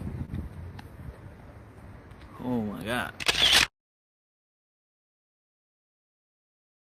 Oh my god.